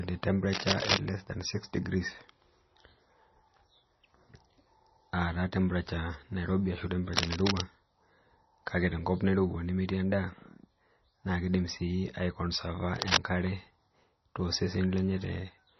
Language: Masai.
te temperatures less than 6 degrees aa taa enairobi ashu enairowua kake tenkop nairowua nemtii en'daa nA keidim sii aikosava enkare tooseseni lenye